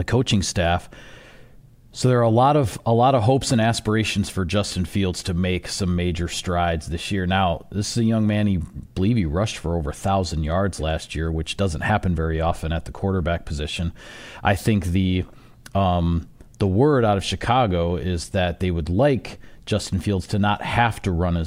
the coaching staff. So there are a lot of a lot of hopes and aspirations for Justin Fields to make some major strides this year. Now, this is a young man. He believe he rushed for over thousand yards last year, which doesn't happen very often at the quarterback position. I think the um, the word out of Chicago is that they would like Justin Fields to not have to run as